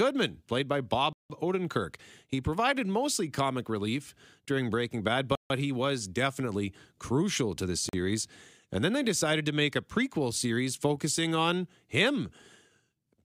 Goodman, played by Bob Odenkirk. He provided mostly comic relief during Breaking Bad, but he was definitely crucial to the series. And then they decided to make a prequel series focusing on him